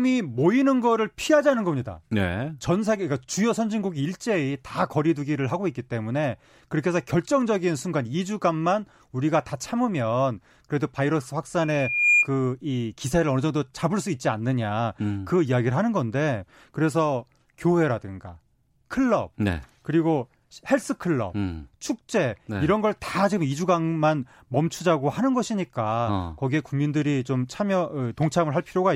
모이는 거를 피하자는 겁니다. 네. 전 세계 그러니까 주요 선진국이 일제히 다 거리두기를 하고 있기 때문에 그렇게 해서 결정적인 순간 2주간만 우리가 다 참으면 그래도 바이러스 확산에 그이 기세를 어느 정도 잡을 수 있지 않느냐 음. 그 이야기를 하는 건데 그래서 교회라든가 클럽 네. 그리고 헬스클럽, 음. 축제 네. 이런 걸 다 지금 2주간만 멈추자고 하는 것이니까 어. 거기에 국민들이 좀 참여 어, 동참을 할 필요가